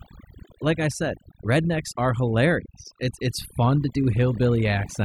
Like I said, rednecks are hilarious. It's it's fun to do hillbilly accents,